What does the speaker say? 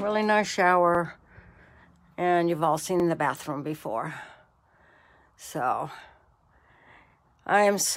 really nice shower. And you've all seen the bathroom before. So I am so